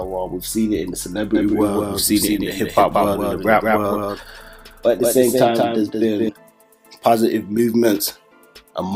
know, uh, we've seen it in the celebrity world, we've seen it in the hip hop world, in the rap world. But at the same time, there's been positive movements and